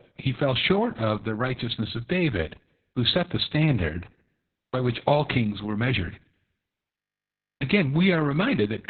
he fell short of the righteousness of David, who set the standard by which all kings were measured. Again, we are reminded that